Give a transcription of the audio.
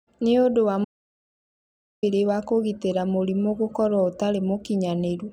nĩ ũndũ wa mwĩrĩ wa kũgitĩra mĩrimũ gũkorwo ũtarĩ mũkinyanĩru.